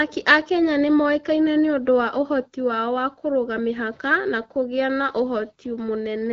Athaki a Kenya nĩ moĩkaine nĩ ũndũ wa ũhoti wao wa kũrũga mĩhaka na kũgĩa na ũhoti mũnene.